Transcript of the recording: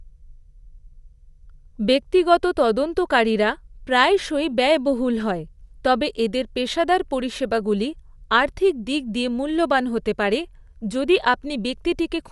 ব্যক্তিগত তদন্তকারীরা প্রায়শই ব্যয়বহুল হয়, তবে এদের পেশাদার পরিষেবাগুলি আর্থিক দিক দিয়ে মূল্যবান হতে পারে, যদি আপনি ব্যক্তিটিকে